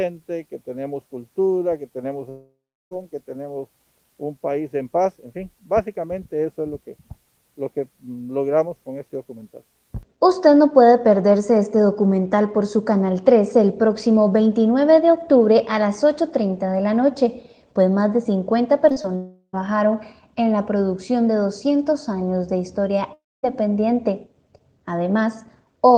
ambiente, que tenemos cultura, que tenemos que tenemos un país en paz, en fin, básicamente eso es lo que, lo que mm, logramos con este documental. Usted no puede perderse este documental por su canal 3 el próximo 29 de octubre a las 8.30 de la noche, pues más de 50 personas trabajaron en la producción de 200 años de historia independiente. Además,